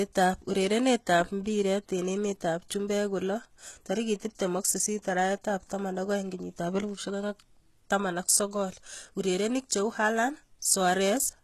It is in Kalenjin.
ab urerenet ab mbiret eng emet ab chumbek kolo 28.12.2019: Haaland, Soares,